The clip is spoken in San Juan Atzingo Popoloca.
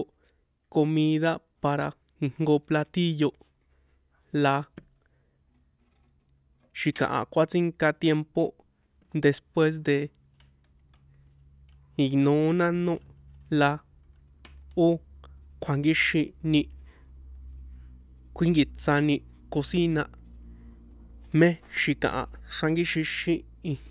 comida para ijnko platillo la xi̱kaha kjuatsinka tiempo después de i noó nanó la ó kjuankíxin ni kjuínkiṭsani cocina mé xi̱kaha xránkíxixín ijnko